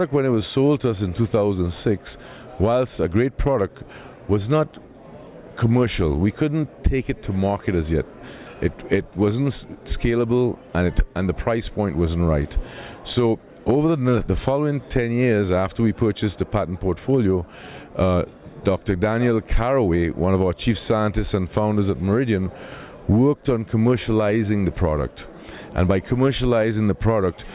when it was sold to us in 2006, whilst a great product, was not commercial. We couldn't take it to market as yet. It it wasn't scalable, and it and the price point wasn't right. So over the, the following 10 years after we purchased the patent portfolio, uh, Dr. Daniel Caraway, one of our chief scientists and founders at Meredian, worked on commercializing the product. And by commercializing the product,